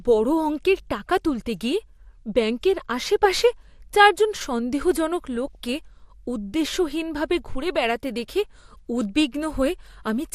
বড় অঙ্কের টাকা তুলতে গিয়ে ব্যাঙ্কের আশেপাশে চার জন সন্দেহজনক লোককে উদ্দেশ্যহীন ভাবে ঘুরে বেড়াতে দেখে উদ্বিগ্ন হয়ে আমি